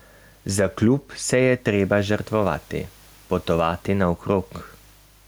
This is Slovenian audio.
Za klub se je treba žrtvovati, potovati naokrog.